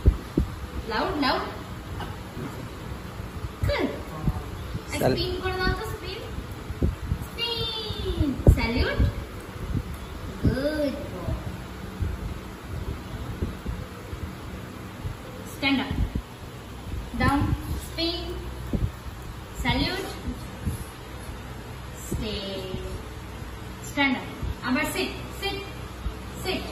Loud, loud. Good. spin spin. Spin. Salute. Good Stand up. Down. Spin. Salute. Stay. Stand up. আবার sit sit seat